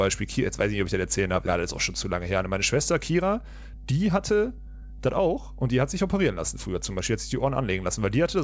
Beispiel, Kira, jetzt weiß ich nicht, ob ich das erzählen darf, egal, das ist auch schon zu lange her. Meine Schwester Kira, die hatte das auch und die hat sich operieren lassen früher zum Beispiel, hat sich die Ohren anlegen lassen, weil die hatte das